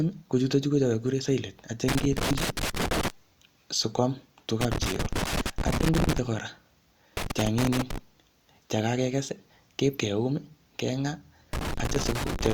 choton kegureen sillage atiin ketuuch iih sikwaam tugaab chego, atyaam komiten koraa chenginik chegageges iih keib keuum iih kengaa